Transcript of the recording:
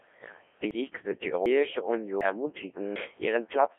Dieser Sieg wird die Europäische Union ermutigen, ihren Platz